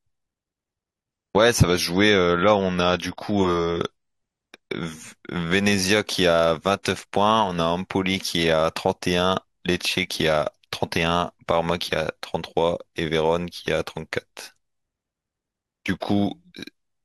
ouais, ça va se jouer. euh, là, on a du coup euh, V- Venezia qui a 29 points, on a Empoli qui est à 31, Lecce qui a 31, Parma qui a 33 et Vérone qui a 34. Du coup,